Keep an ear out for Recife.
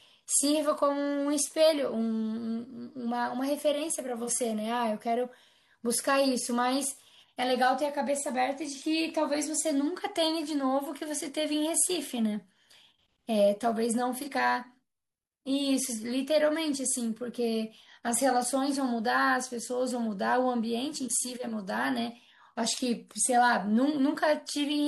sirva como um espelho, um- um- uma, uma referência para você, né? Ah, eu quero buscar isso, mas é legal ter a cabeça aberta de que talvez você nunca tenha de novo o que você teve em Recife, né? É, talvez não ficar isso, literalmente assim, porque as relações vão mudar, as pessoas vão mudar, o ambiente em si vai mudar, né? Acho que, sei lá, nu- nunca tive, em-